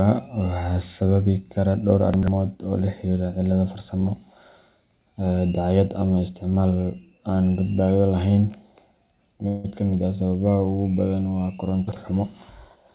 waxaa sababi kara dhowr arrimood oo la xiriira cilado farsamo, dayacaad, ama isticmaal aan badbaado lahayn. Mid ka mid ah sababaha ugu badan waa koronto xumo